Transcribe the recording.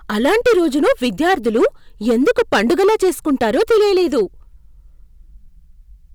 అలాంటి రోజును విద్యార్థులు ఎందుకు పండగలా చేస్కుంటారో తెలియలేదు.